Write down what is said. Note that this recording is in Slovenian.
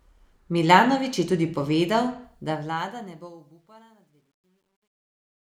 Milanović je tudi povedal, da vlada ne bo obupala nad velikimi investicijami.